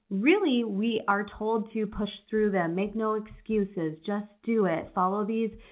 really, we are told to push through them, make no excuses, just do it, follow these,